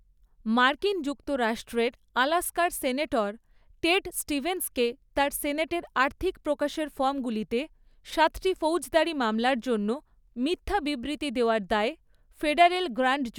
মার্কিন যুক্তরাষ্ট্রের আলাস্কার সেনেটর টেড স্টিভেনসকে তার সেনেটের আর্থিক প্রকাশের ফর্মগুলিতে সাতটি ফৌজদারি মামলার জন্য মিথ্যা বিবৃতি দেওয়ার দায় ফেডারেল গ্র্যান্ড